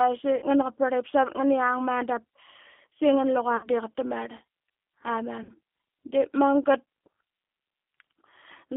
Saqip ngana qa prl savat yang ma da saiqi ngan luqa de qatamarl amam de magat